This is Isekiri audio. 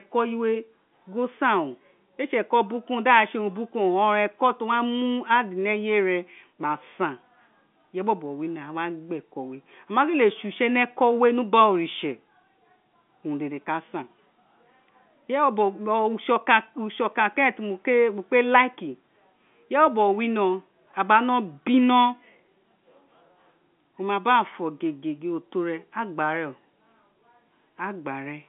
eko eyi wé gin o san o gin éè sé eko bukun di aghan sé urun bukun o oron ron eko ti wo wa mu addin eyé re gba san ireyé bobo wino a wa gba ẹko wé wo ma rélé sé usé ni eko wé mu gbe oruitse urun dede ka san iréyé bọbọ usé ọkan keren ti mo kpe like ireye bobo wino a ma no bino wo ma ba ghan fo gege gin o to ren a gba ren o, a gba re